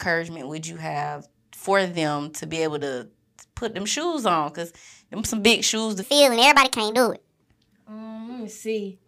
encouragement would you have for them to be able to put them shoes on? Because them some big shoes to fill, and everybody can't do it. Um, let me see.